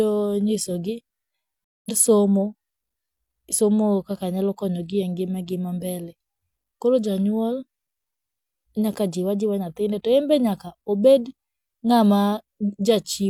nyisogi somo somo kaka nyalo konyogi e ngimagi ma mbele, koro janyuol nyaka jiwajiwa nyathine, to enbe nyaka obed jachiwo